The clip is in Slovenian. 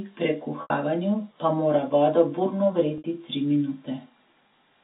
prekuhavanju pa mora voda burno vreti tri minute.